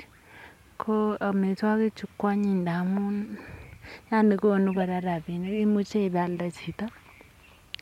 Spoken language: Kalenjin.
ko amitwokichu kwonyin ndamun yaani konu kora rabinik, imuche ibeialde chito